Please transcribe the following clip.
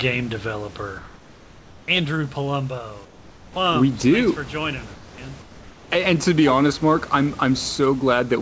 game developer Andrew Palumbo. Plum, we do. Thanks for joining us, man. And to be honest, Mark, I'm I'm so glad that